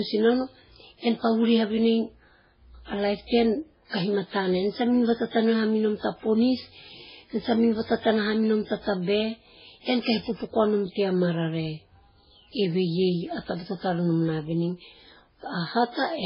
e sunano ean pa vuriha venei a laip tean kahi mata nana ean samin vatatana ha minom ta ponia ean samin vatatana haminon ta tabae, ean kahi popo koanom tea mararae, eve rei a taba to tara nom na vnei a hata